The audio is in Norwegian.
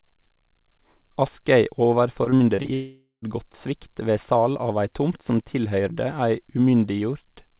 Askøy overformynderi vedgått svikt ved sal av ei tomt som tilhøyrde ei umyndiggjord